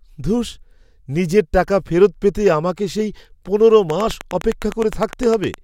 ধুস, নিজের টাকা ফেরত পেতে আমাকে সেই পনেরো মাস অপেক্ষা করে থাকতে হবে।